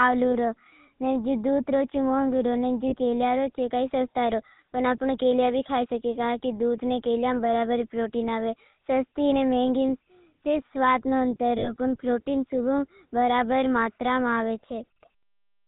आवलू रो जे दूत रो। चुमोंग रो जे केलिया रो चे काई सस्ता रो। पर आपना केलिया भी खाई सकेगा। कि दूत ने केलियां बराबर प्रोटीन आवे। सस्ती ने मेहिंगी सेफ स्वात ने अंतर पुन प्रोटीन सुबं बराबर मात्रां आवे थे।